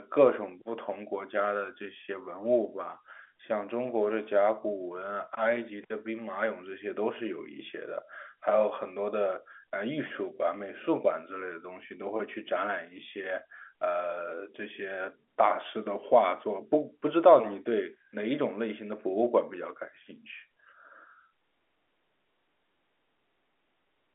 各种不同国家的这些文物吧，像中国的甲骨文、埃及的兵马俑这些都是有一些的，还有很多的呃艺术馆、美术馆之类的东西都会去展览一些。呃这些大师的画作，不不知道你对哪一种类型的博物馆比较感兴趣？